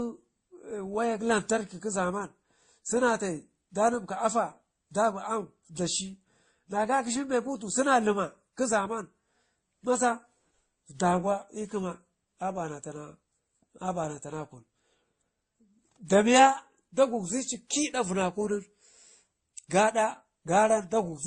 gen waya lantarƙi kə zaman sunatai da nipka afa dabi aam dashi, na gagəchin be butu suna limma kə zaman maza daukwa l'kəma abanatanawa abanatanakunda miya da gubzici ƙidavəmaku nən gada garada